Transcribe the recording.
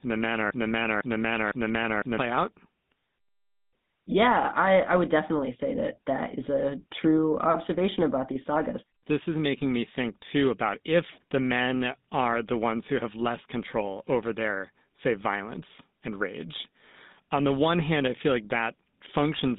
play out? Yeah, I, I would definitely say that that is a true observation about these sagas. This is making me think too about if the men are the ones who have less control over their, say, violence and rage. On the one hand, I feel like that functions